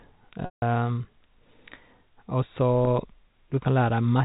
Og så du kan lære